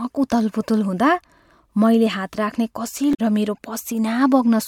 उथलपुथल हुँदा मैले हात राख्ने कसिलो र मेरो पसिना बग्न